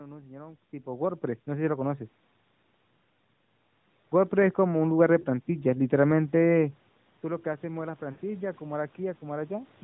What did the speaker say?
nos enseñaron tipo WordPress, no sé si lo conoces. WordPress es como un lugar de plantillas, literalmente tú lo que haces es mover las plantillas, como ahora aquí, como ahora allá,